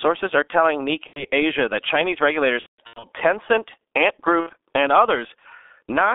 Sources are telling Nikkei Asia that Chinese regulators have told Tencent, Ant Group, and others not